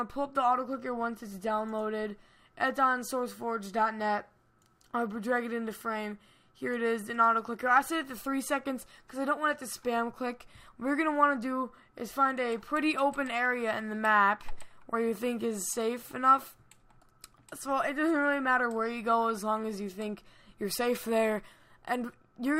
to pull up the autoclicker once it's downloaded. It's on sourceforge.net. I'll drag it into frame. Here it is, an autoclicker. I set it to 3 seconds because I don't want it to spam click. What you're going to want to do is find a pretty open area in the map where you think is safe enough. So it doesn't really matter where you go as long as you think you're safe there. And you're going